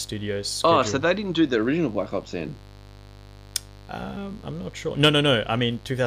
studios. Schedule. Oh, so they didn't do the original Black Ops then? Um, I'm not sure. No, no, no. I mean,